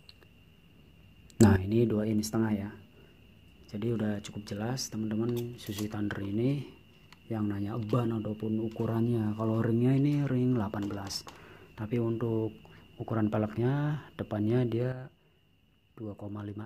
nah ini dua ini setengah ya jadi udah cukup jelas teman-teman Suzuki Thunder ini yang nanya ban ataupun ukurannya kalau ringnya ini ring 18 tapi untuk ukuran peleknya depannya dia 2,5